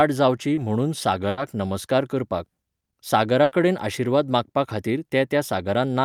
वाड जावंची म्हणुन सागराक नमस्कार करपाक. सागरा कडेन आशिर्वाद मागपा खातीर ते त्या सागरांत